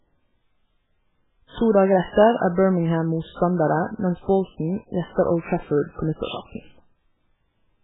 To dager etter er Birmingham motstandere, mens Bolton gjester Old Trafford på nyttårsaften.